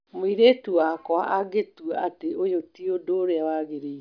Mũirĩtu wakwa agĩtua atĩ ũyũ ti ũndũ ũrĩa wagĩrĩire